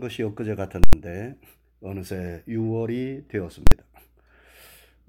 것이 엊그제 같았는데 어느새 6월이 되었습니다.